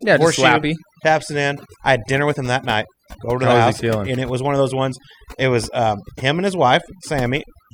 yeah, just slappy. taps it in. I had dinner with him that night. Go to the How feeling? and it was one of those ones. It was um, him and his wife, Sammy,